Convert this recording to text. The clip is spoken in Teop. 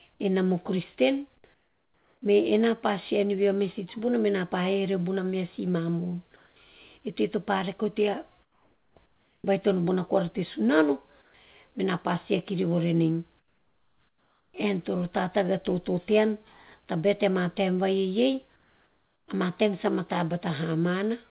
Enam o christian, me ena pa share nive o message bona mena pa haihai re bona meha si mamo`on. E teie topa rake tea baitono bona koara te sunano mena pa share kirivori enei, ean toro tatagi a toto tean tabae teama taem va iei ama taem